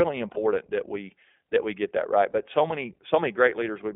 really important that we that we get that right. But so many so many great leaders we've